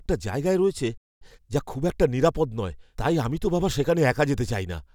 একটা জায়গায় রয়েছে যা খুব একটা নিরাপদ নয়, তাই আমি তো বাবা সেখানে একা যেতে চাই না।